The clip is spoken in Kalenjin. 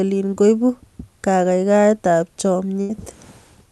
violin koibu kakaikaet ap chamyet